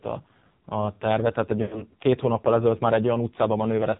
a, a terve, tehát egy két hónappal ezelőtt már egy olyan utcában manőverezte